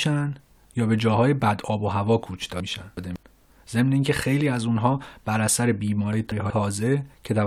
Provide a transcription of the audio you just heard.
میشن یا به جاهای بد آب و هوا کوچ داده میشن ضمن اینکه خیلی از اونها بر اثر بیماری های تازه که